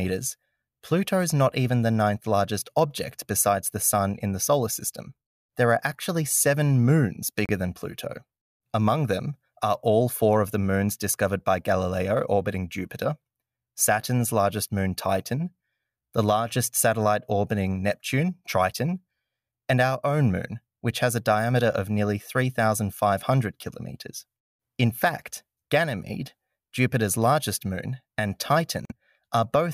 kilometres, Pluto is not even the ninth largest object besides the Sun in the solar system. There are actually seven moons bigger than Pluto. Among them are all four of the moons discovered by Galileo orbiting Jupiter, Saturn's largest moon Titan, the largest satellite orbiting Neptune, Triton, and our own moon, which has a diameter of nearly 3,500 kilometers. In fact, Ganymede, Jupiter's largest moon, and Titan are both